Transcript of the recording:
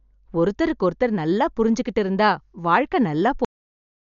ஒருத்தருக்கு ஒருத்தர் நல்லா புரிஞ்சுகிட்டு இருந்தா வாழ்க்கை நல்லா